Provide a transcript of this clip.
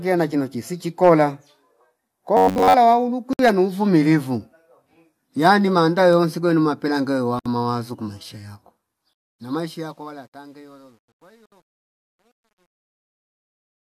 mukiana kino kisichi kola ko ndiwala wauluku yanu uvumilivu yani manda yonsi kwenu mapela ngeyu wa mawazo ku maisha yako na maisha yako wala tange yololoke kwa hio uvumilivu